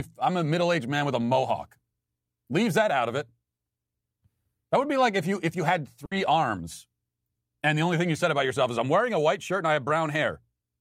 I'm a middle-aged man with a mohawk. Leaves that out of it. That would be like if you, if you had three arms, and the only thing you said about yourself is, "I'm wearing a white shirt and I have brown hair."